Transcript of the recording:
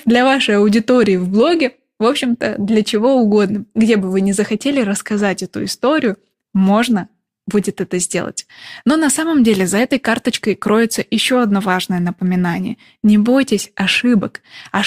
для вашей аудитории в блоге, в общем-то, для чего угодно. Где бы вы ни захотели рассказать эту историю, можно будет это сделать. Но на самом деле за этой карточкой кроется еще одно важное напоминание. Не бойтесь ошибок.